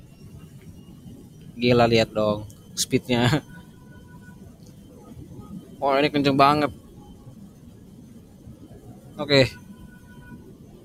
gila lihat dong speednya oh ini kenceng banget oke